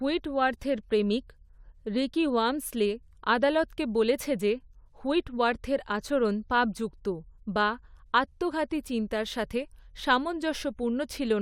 হুইটওয়ার্থের প্রেমিক, Ricky Walmsley, আদালতকে বলেছে যে, হুইটওয়ার্থের আচরণ পাপযুক্ত, বা আত্মঘাতী চিন্তার সাথে সামঞ্জস্যপূর্ণ ছিল না।